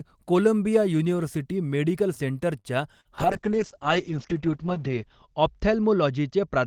Colombia university medical सेंटरच्या Harkness eye इन्स्टिटय़ूटमध्ये ऑप्थॅल्मॉलॉजीचे